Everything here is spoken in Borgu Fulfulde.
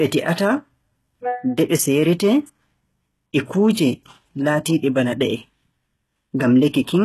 ɓe te'ata, nde ɓe seeretee, e kuuje laatiiɗe bana ɗe'e. Ngam lekki kin